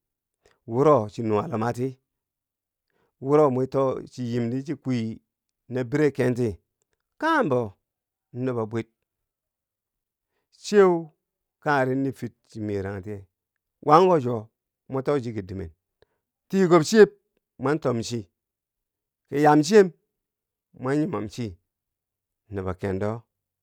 wuro chi nuwa lumati, wuro mo too chi yim di chi kwii nabire kenti, kanghem bo nubo bwir, chiyeu kangheri nifir chi miye rangitiye, wanko chwo mo too chi ki dimen, tikob chiyeb mwan tom chi ki. kiyam chiyem mwa nyimom chi, nubo kendo